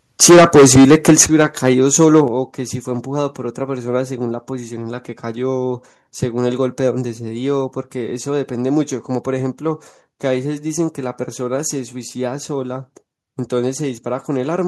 si era posible que él se hubiera caído solo o que si fue empujado por otra persona según la posición en la que cayó, según el golpe donde se dio, porque eso depende mucho, como por ejemplo que a veces dicen que la persona se suicida sola, entonces se dispara con el arma